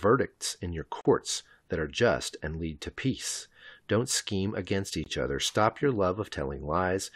verdicts in your courts that are just and lead to peace. Don't scheme against each other. Stop your love of telling lies